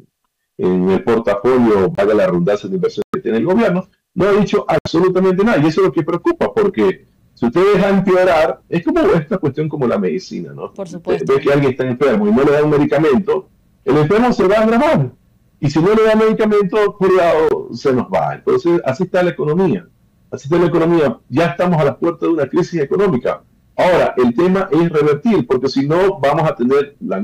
el portafolio, vaya la redundancia de inversiones que tiene el gobierno, no ha dicho absolutamente nada. Y eso es lo que preocupa, porque si usted deja empeorar, es como esta cuestión como la medicina, ¿no? Por supuesto. Ve que alguien está enfermo y no le da un medicamento, el enfermo se va a agravar. Y si no le da medicamento cuidado, se nos va. Entonces, así está la economía. Así está la economía. Ya estamos a las puertas de una crisis económica. Ahora, el tema es revertir, porque si no, vamos a tener la